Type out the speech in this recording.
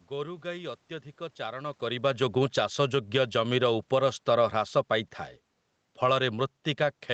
ଗୋରୁଗାଈ ଅତ୍ୟଧିକ ଚାରଣ କରିବା ଯୋଗୁଁ ଚାଷଯୋଗ୍ୟ ଜମିର ଉପରସ୍ତର ହ୍ରାସ ପାଇଥାଏ, ଫଳରେ ମୃତ୍ତିକା